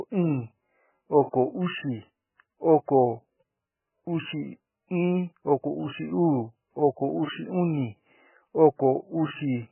ɨɨn. oko uxi, oko uxi in, oko uxi uu, oko uxi uni. oko uxi